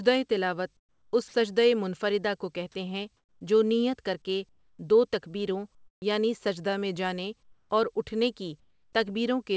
تلاوت اُس سجدہ منفردہ کو کہتے ہیں جو نیت کرکے دو تکبیروں یعنی سجدہ میں جانے اور اُٹھنے کی تکبیروں کے